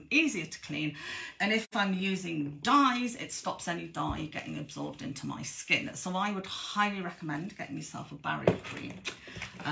easier to clean. And if I'm using dyes, it stops any dye getting absorbed into my skin. So I would highly recommend getting yourself a barrier cream.